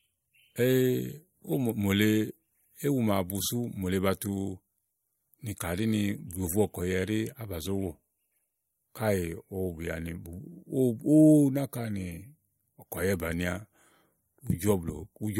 ówò mòole, éwu màa bu sú mòole ba tu ni kà ɖí ni bùyòvoè ɔ̀kɔ̀yɛ ɛɖí á bà zó wò. Káèè ówò bù ya ni bu ówo náka nɔkɔ̀yɛ bània ùú jɔ blù, ùú